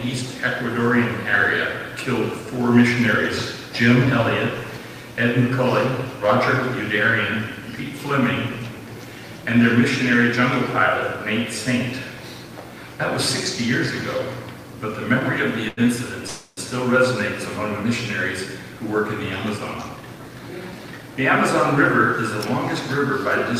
East Ecuadorian area killed four missionaries, Jim Elliot, Ed McCully, Roger Youderian, Pete Fleming, and their missionary jungle pilot, Nate Saint. That was 60 years ago, but the memory of the incident still resonates among the missionaries who work in the Amazon. The Amazon River is the longest river by